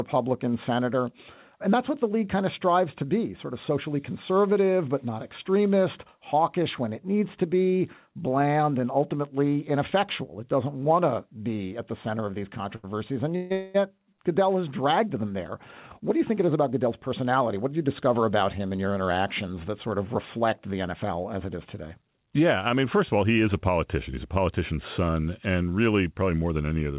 Republican senator. And that's what the League kind of strives to be sort of socially conservative, but not extremist, hawkish when it needs to be, bland, and ultimately ineffectual. It doesn't want to be at the center of these controversies. And yet Goodell has dragged them there. What do you think it is about Goodell's personality? What did you discover about him in your interactions that sort of reflect the NFL as it is today? Yeah, I mean, first of all, he is a politician. He's a politician's son, and really, probably more than any other